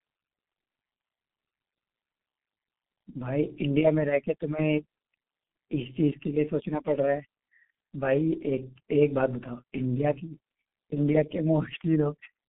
भाई इंडिया में रह के तुम्हें इस चीज के लिए सोचना पड़ रहा है भाई एक एक बात बताओ इंडिया की इंडिया के मोस्टली लोग